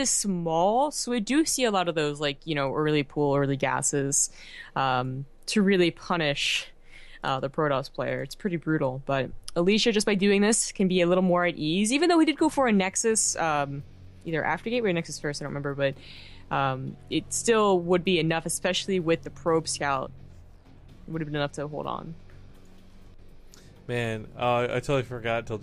is small, so we do see a lot of those, like, you know, early pool, early gases um, to really punish uh, the Protoss player. It's pretty brutal, but Alicia, just by doing this, can be a little more at ease, even though we did go for a Nexus. Um, either after Gateway or Nexus first. I don't remember, but um, it still would be enough, especially with the probe scout. It would have been enough to hold on. Man, uh, I totally forgot till